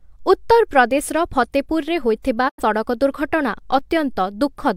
ଉତ୍ତରପ୍ରଦେଶର ଫତେପୁରରେ ହୋଇଥିବା ସଡ଼କ ଦୁର୍ଘଟଣା ଅତ୍ୟନ୍ତ ଦୁଃଖଦ